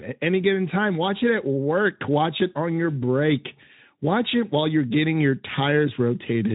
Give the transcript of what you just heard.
at any given time. Watch it at work, watch it on your break, watch it while you're getting your tires rotated